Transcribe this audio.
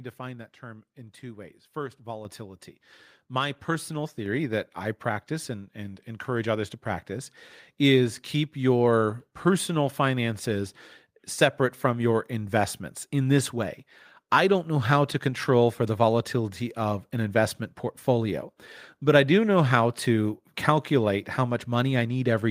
define that term in two ways. First, volatility. My personal theory that I practice and, and encourage others to practice is keep your personal finances separate from your investments in this way. I don't know how to control for the volatility of an investment portfolio, but I do know how to calculate how much money I need every